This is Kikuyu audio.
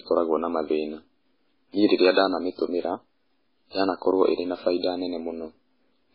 nĩkoragwo na mathĩna. Niĩ rĩrĩa ndanamĩtũmĩra, yanakorwo ĩrĩ na baida nene mũno.